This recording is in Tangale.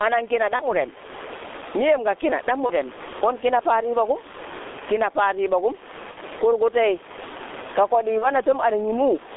anankina ɗa mudem, miyem ga kina ɗa mudem, pon kina paad yibokum, kina paad yibikum, kurgutri ka koɗii wana tom anangimu